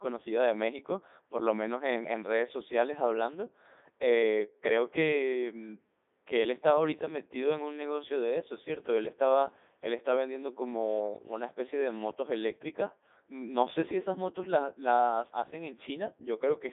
conocida de México, por lo menos en, en redes sociales hablando, eh, creo que, mm, que él estaba ahorita metido en un negocio de eso, ¿cierto? Él estaba, él está vendiendo como una especie de motos eléctricas. Mm, No sé si esas motos la- las hacen en China, yo creo que